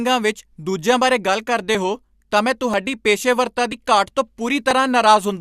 ਵਿੱਚ ਦੂਜਿਆਂ ਬਾਰੇ ਗੱਲ ਕਰਦੇ ਹੋ ਤਾਂ ਮੈਂ ਤੁਹਾਡੀ ਪੇਸ਼ੇਵਰਤਾ ਦੀ ਘਾਟ ਤੋਂ ਪੂਰੀ ਤਰ੍ਹਾਂ ਨਾਰਾਜ਼ ਹੁੰਦਾ